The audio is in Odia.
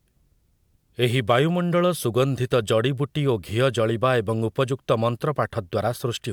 ଏହି ବାୟୁମଣ୍ଡଳ ସୁଗନ୍ଧିତ ଜଡ଼ିବୁଟି ଓ ଘିଅ ଜଳିବା ଏବଂ ଉପଯୁକ୍ତ ମନ୍ତ୍ର ପାଠ ଦ୍ୱାରା ସୃଷ୍ଟି